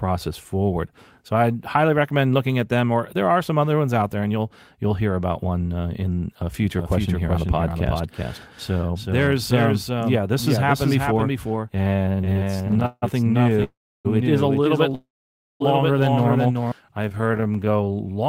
process forward. So I highly recommend looking at them. Or there are some other ones out there, and you'll you'll hear about one uh, in a future question here on the podcast. So there's um, yeah, this has happened before. And it's nothing new. It is a little bit longer than normal. I've heard them go longer